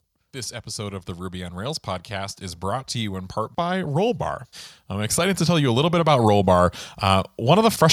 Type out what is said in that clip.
This episode of the Ruby on Rails podcast is brought to you in part by Rollbar. I'm excited to tell you a little bit about Rollbar. Uh, one of the